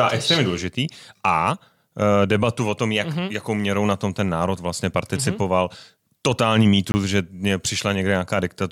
za extrémně důležitý a uh, debatu o tom, jak, uh-huh. jakou měrou na tom ten národ vlastně participoval, uh-huh totální mýtus, že mě přišla někde nějaká diktatura,